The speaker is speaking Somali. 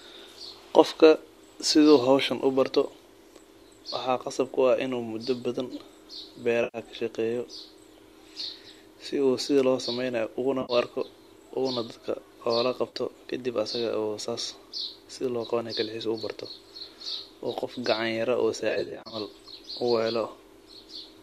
Qoofka sidho hawsahn u barto waxa qasaab ku aah inu muda badhaan beerha kasheqeyo. Sidho losamenayo ugu arko una daadka ulagabto kadib na saas sidhi logabanayo kaligees u barto oo qoof gacan yaaro oo sacidheyo camal uu helo